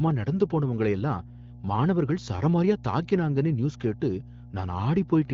நடந்து போனவங்கள எல்லாம் மாணவர்கள் சரமாரியா தாக்கினாங்கன்னு நியூஸ் கேட்டு நான் ஆடிப் போயிட்டேன்.